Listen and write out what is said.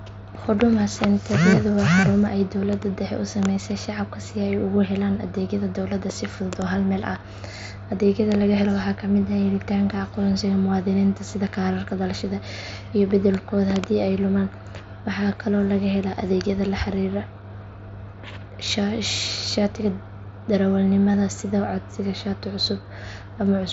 Huduma centre-yadu waa xarumo ay dowladda dhexe u sameysay shacabka si ay ugu helaan adeegyada dowladda si fudud oo hal meel ah. Adeegyada laga helo waxaa ka mid ah helitaanka aqoonsiga muwaadiniinta sida kaararka dhalashada iyo beddelkooda haddii ay lumaan. Waxaa kaloo laga helaa adeegyada la xiriira shatiga darawalnimada sida codsiga shati cusub ama